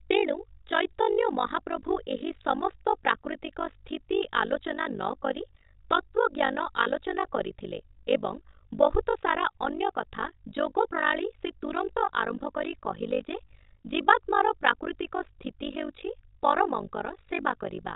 ତେଣୁ ଚୈତନ୍ୟ ମହାପ୍ରଭୁ ଏହି ସମସ୍ତ ପ୍ରାକୃତିକ ସ୍ଥିତି ଆଲୋଚନା ନକରି ତତ୍ତ୍ଵଜ୍ଞାନ ଆଲୋଚନା କରିଥିଲେ ଏବଂ ବହୁତ ସାରା ଅନ୍ୟ କଥା ଯୋଗ ପ୍ରଣାଳୀ ସେ ତୂରନ୍ତ ଆରମ୍ଭ କରି କହିଲେ ଯେ, ଜୀବାତ୍ମାର ପ୍ରାକୃତିକ ସ୍ଥିତି ହେଉଛି ପରମଙ୍କର ସେବା କରିବା